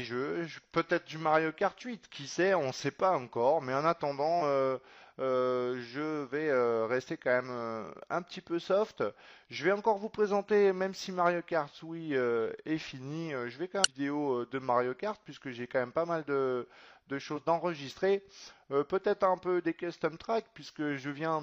jeux, peut-être du Mario Kart 8, qui sait, on sait pas encore. Mais en attendant, euh, euh, je vais euh, rester quand même euh, un petit peu soft. Je vais encore vous présenter, même si Mario Kart oui est fini, je vais quand même encore vous présenter quelques vidéos de Mario Kart, puisque j'ai quand même pas mal de, choses d'enregistrer. Peut-être un peu des custom tracks, puisque je viens